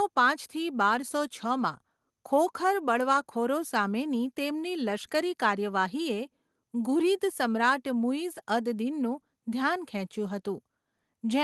પાંચથી બારસો છમાં ખોખર બળવાખોરો સામેની તેમની લશ્કરી કાર્યવાહીએ ઘુરીદ સમ્રાટ મુઈઝ અદ દીનનું ધ્યાન ખેંચ્યું હતું,